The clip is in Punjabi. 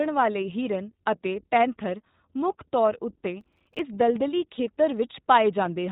ਵਾਲੇ ਹਿਰਨ ਅਤੇ ਪੈਂਥਰ ਮੁੱਖ ਤੌਰ ਉੱਤੇ ਇਸ ਦਲਦਲੀ ਖੇਤਰ ਵਿੱਚ ਪਾਏ ਜਾਂਦੇ